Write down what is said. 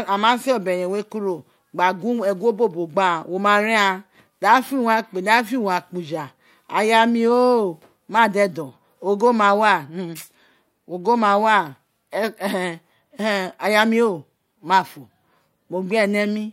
ma se obe eyen we kuro gba gun obobo gba ghan wo ma aghan da fi uwo akpuja aya mi o ma da edon ogho ma wa ogho ma wa ogho ma wa ogho ma wa mo gbie ni emi